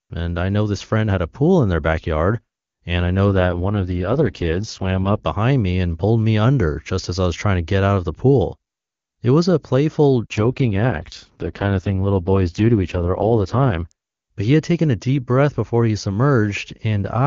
and I know this friend had a pool in their backyard, and I know that one of the other kids swam up behind me and pulled me under just as I was trying to get out of the pool. It was a playful, joking act, the kind of thing little boys do to each other all the time, but he had taken a deep breath before he submerged, and